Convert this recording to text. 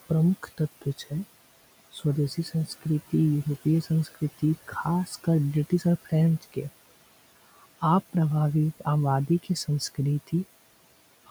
प्रमुख तत्व हे। स्वदेशी संस्कृति यूरोपीय संस्कृति खास कर ब्रिटिश और फ्रेंच। के आप प्रभावित आबादी के संस्कृति